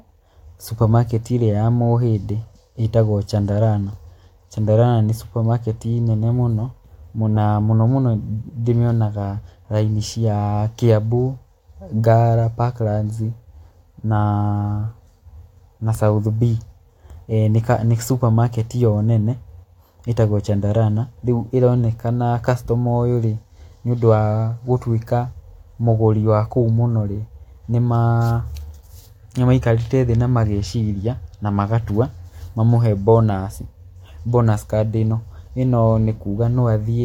supermarket ĩrĩa ya Mũhĩndĩ ĩtagwo Chandarana. Chandarana nĩ supermarket nene mũno na mũno mũno ndĩmĩonaga raini cia Kiambu, Ngara, Parklands na South B. Nĩ supermarket yo nene ĩtagwo Chandarana. Rĩu ĩronekana customer ũyũ nĩ rĩ, nĩ ũndũ wa gũtuĩka mũgũri wa kũu mũno rĩ, nĩ maikarĩte thĩ na mageciria na magatua mamũhe bonus card ĩno. ĩno nĩ kuga atĩ no athiĩ